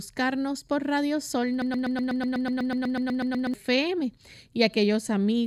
buscarnos por Radio Sol FM y aquellos amigos